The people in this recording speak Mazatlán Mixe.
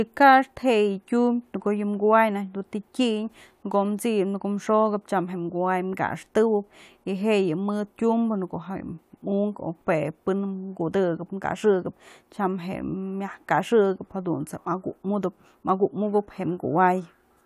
ka'axtë je'e yë tyum në ko'o kuay nak dun të tyën, në ko'o t'sip në ko'o xokëp, tyam je kuwayp kaxtëwëp y je'e yë mët tyumbë në ko'o je'e munk jue pën kudëkëp kaxëkëp tyam je'e myaj kaxëkëp jadut's je akujmukëp jem kuay.